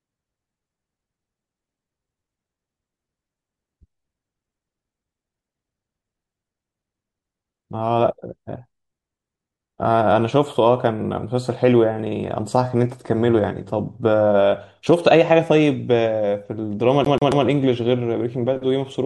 اه لا آه، انا شفته اه كان مسلسل حلو يعني انصحك ان انت تكمله يعني طب آه، شفت اي حاجة طيب آه، في الدراما الانجليش غير بريكنج باد وجيم اوف